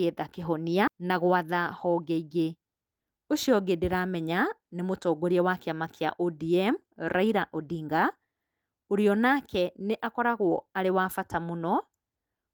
agĩetha kĩhonia na gwatha honge ingĩ. Ũcio ũngĩ ndĩramenya nĩ mũtongoria wa Kĩama kĩa ODM, Raila Ondinga ũrĩa o nake nĩ akoragwo arĩ wa bata mũno,